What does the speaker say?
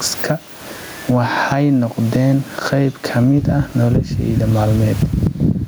kaa waxay noqdeen qeyb ka mid ah nolosheyda maalin walba.